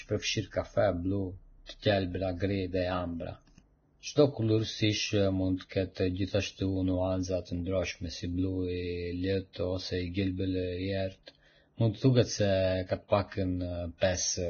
përfshirë kafe, blu, të gjelbra, gri dhe ambra. Çdo ngjyrë sysh mund të ketë gjithashtu nuanca të ndryshme, si blu i lehtë ose i gjelbër i errët. Mund të thuhet se ka të paktën pesë